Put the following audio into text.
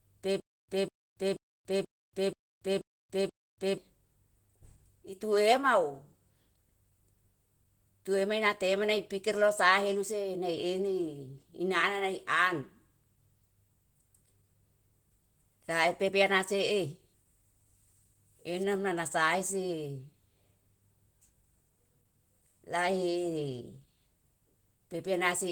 pepeanase itu emau, itu menate temani pikir losahe luse nai emi. Ina ana nai an, sae pepea ansee ena nana sae si lae pepe nase